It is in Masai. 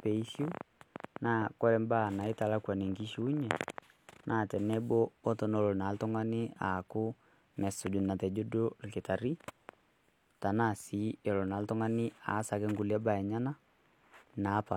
peishiu naa kore mbaa naaitalakwan enkishiunye naa tenebo o tonolo naa ltung'ani aaku mesuj natejo duo lkitarri tanaa sii elo naa ltung'ani aas ake nkuie baa enyana